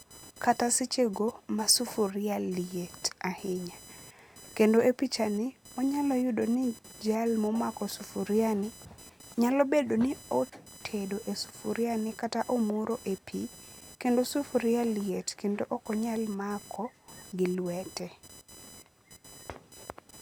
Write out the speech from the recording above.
kata sechego ma sufuria liet ahinya, kendo e pichani wanyalo yudo ni jal momako sufuriani nyalo bedo ni otedo e sufuriani kata omuro e pi kendo sufuriani liet kendo ok onyal mako gi lwete.